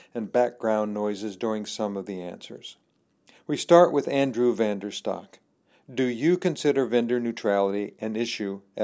and background noises during some of the answers. We start with Andrew van der Stock. Do you consider vendor neutrality an issue